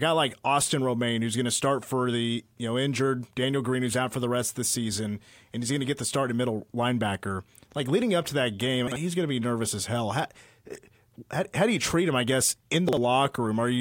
guy like Austin Romaine, who's going to start for the you know injured Daniel Green, who's out for the rest of the season, and he's going to get the start at middle linebacker. Like leading up to that game, he's going to be nervous as hell. How, how, how do you treat him? I guess in the locker room, are you